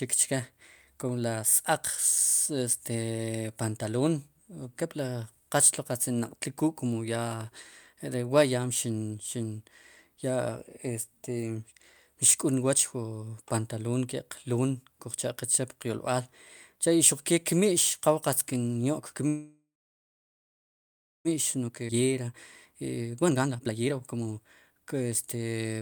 chke la s-aaq ri pantaloon kepli qal qatz nnaq'tlik kuk' ri waa ya, mxin ya e, este mxk'ul nwooch jun pantaloon ke'q loon kujcha'qe chke puq yolb'al sicha' i xuq kee kmi'x qal waa qatz kin yo'k kmi'x sino ke playera wa ngaan playera kum este